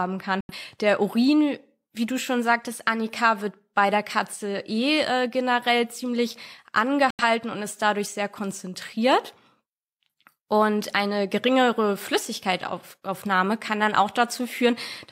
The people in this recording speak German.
haben kann. Der Urin, wie du schon sagtest, Annika, wird bei der Katze eh äh, generell ziemlich angehalten und ist dadurch sehr konzentriert. Und eine geringere Flüssigkeitaufnahme kann dann auch dazu führen,